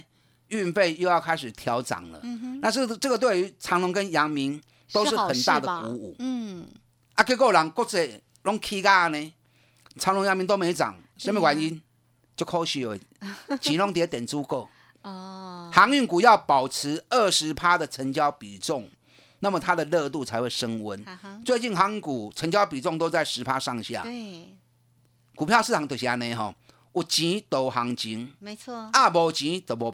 运费又要开始调涨了。嗯哼，那是这个对于长隆跟阳明都是很大的鼓舞。嗯，啊，结果人国际拢起价呢，长隆、阳明都没涨，什么原因？就可惜哦，只能跌点足够。哦，航运股要保持二十趴的成交比重，那么它的热度才会升温。最近航股成交比重都在十趴上下。对，股票市场都是安呢，哈。有钱都行情，没错。啊，无钱都无